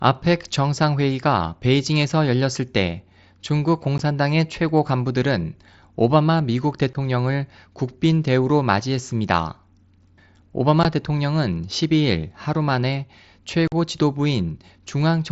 아펙 정상회의가 베이징에서 열렸을 때 중국 공산당의 최고 간부들은 오바마 미국 대통령을 국빈 대우로 맞이했습니다. 오바마 대통령은 12일 하루 만에 최고 지도부인 중앙정치국